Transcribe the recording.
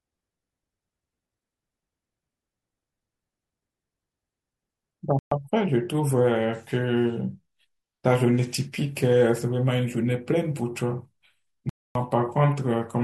Bah, parfois, je trouve euh, que ta journée typique, euh, c'est vraiment une journée pleine pour toi. Moi, par contre, euh, comme,